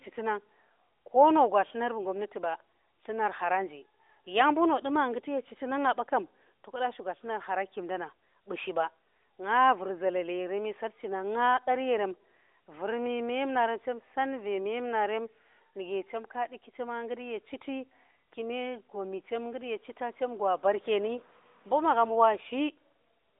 chiti nang ko no gwa tlumar bu gwamnati ba tlumar hara nje mbu no duma ngut ye chiti na nga ba kam to ke da shoga tlumar hara kikim nda na nga vur zalale yerem ye sarchi nang nga qar yerem vurmi memunarem chemsan ve me memunarem nuge chem ka duki chamangut ye chiti kume gwami chem ngut ye chita chem gwa baarke ni, mbu magham waa shi